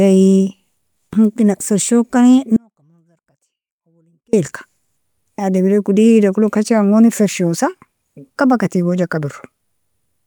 faidaie, momkina firshokani awalinkelka adamri digdekolog kajekan goni firshosa kabaka tigoja kabro,